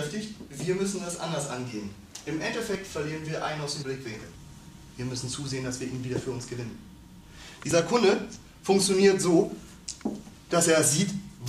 beschäftigt. Wir müssen das anders angehen. Im Endeffekt verlieren wir einen aus dem Blickwinkel. Wir müssen zusehen, dass wir ihn wieder für uns gewinnen. Dieser Kunde funktioniert so, dass er sieht,